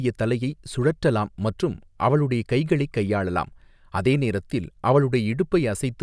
தலையை சுழற்றலாம் மற்றும் அவளுடைய கைகளைக் கையாளலாம், அதே நேரத்தில் அவளுடைய இடுப்பை அசைத்து